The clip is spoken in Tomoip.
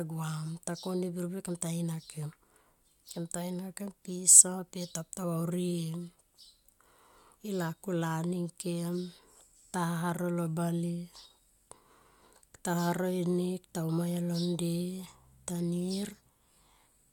guam. Ta kani birbir kem ta in hakem. Kem ta in nakem pisa pe yo pu ta vauri e lakula ni ngkem ta hahano lo bale, ta haro enek ta umai lo nde ta nir